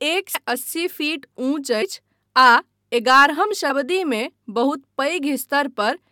एक अस्सी फीट ऊँच अछि आ एगारहम शताब्दीमे बहुत पैघ स्तर पर